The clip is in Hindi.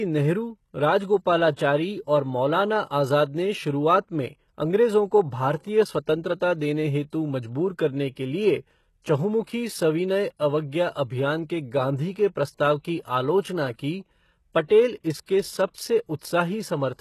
नेहरू, राजगोपालाचारी और मौलाना आज़ाद ने शुरुआत में अँग्रेजों को भारतीय स्वतंत्रता देने हेतु मजबूर करने के लिए चहुँमुखी सविनय अवज्ञा अभियान के गाँधी के प्रस्ताव की आलोचना की, पटेल इसके सबसे उत्साही समर्थक